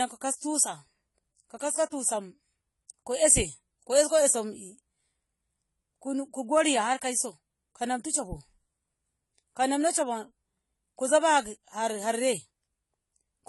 ko kastu tusa ko kasko tusam ko ese ko esko esam'i ku- ko go Riya har kaiso ko namtu shoho ko namno shohon kozofi a har har Rei